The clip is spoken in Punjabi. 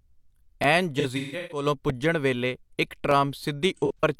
ਐਨ ਜਜ਼ੀਰੇ ਕੋਲ ਪੁਜਣ ਵੇਲੇ ਇਕ ਟ੍ਰਾਮ ਸਿੱਧੀ ਉਪਰ